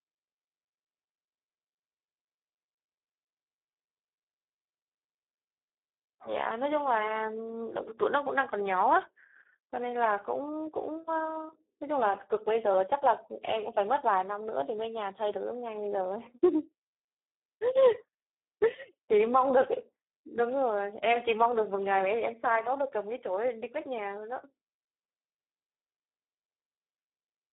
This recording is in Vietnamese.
Dạ, nói chung là ừ, tụi nó cũng đang còn nhỏ á cho nên là cũng cũng ờ, nói chung là cực bây giờ chắc là em cũng phải mất vài năm nữa thì mới nhà chơi được giống nhanh bây giờ ấy. chỉ mong được đúng rồi em chỉ mong được một ngày mà em em sai nó được cầm cái chổi lên đi quét nhà thôi đó